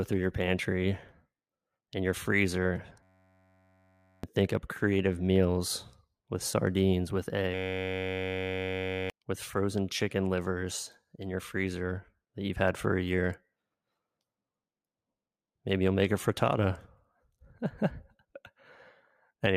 through your pantry and your freezer think up creative meals with sardines, with eggs, with frozen chicken livers in your freezer that you've had for a year. Maybe you'll make a frittata.